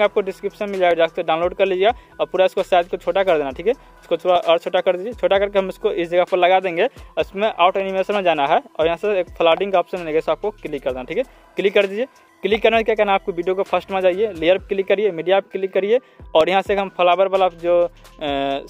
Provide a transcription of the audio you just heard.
आपको डिस्क्रिप्शन मिल जाएगा जाकर डाउनलोड कर लीजिए और पूरा इसको साइज को छोटा कर देना ठीक है इसको थोड़ा और छोटा कर दीजिए छोटा करके हम इसको इस जगह पर लगा देंगे इसमें आउट एनिमेशन में जाना है और यहाँ से एक फ्लाडिंग का ऑप्शन मिलेगा इसको आपको क्लिक कर देना ठीक है क्लिक कर दीजिए क्लिक करना क्या करना आपको वीडियो को फर्स्ट में जाइए लेयर पर क्लिक करिए मीडिया पर क्लिक करिए और यहाँ से हम फ्लावर वाला जो